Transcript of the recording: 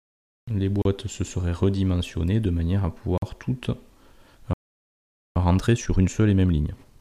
les boîtes se seraient redimensionnées de manière à pouvoir toutes rentrer sur une seule et même ligne.